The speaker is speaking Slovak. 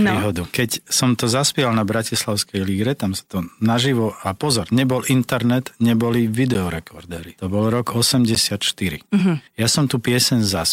príhodu. Keď som to zaspieval na Bratislavskej líre, tam sa to naživo, a pozor, nebol internet, neboli videorekordery. To bol rok 84. Uh-huh. Mhm. Ja som tu piesen